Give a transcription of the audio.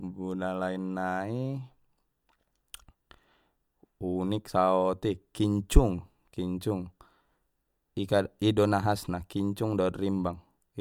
bumbu na lain nai, unik saotik kincung kincung i do na khasna kincung dot rimbang